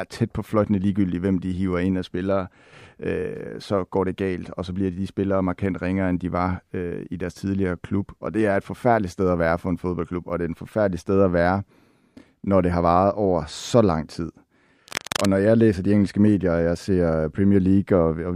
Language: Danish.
tæt på fløjtende ligegyldigt, hvem de hiver ind af spillere, øh, så går det galt, og så bliver de spillere markant ringere, end de var øh, i deres tidligere klub. Og det er et forfærdeligt sted at være for en fodboldklub, og det er et forfærdeligt sted at være, når det har varet over så lang tid. Og når jeg læser de engelske medier, og jeg ser Premier League, og, og